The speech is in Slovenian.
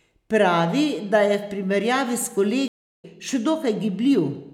Pravi, da je v primerjavi s kolegi še dokaj gibljiv.